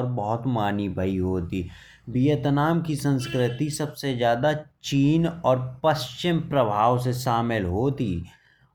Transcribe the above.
बहुत मानी भाई होती है। वियतनाम की संस्कृति सबसे ज्यादा चीन और पश्चिम प्रभाव से शामिल होती है।